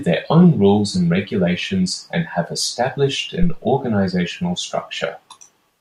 their own rules and regulations and have established an organizational structure.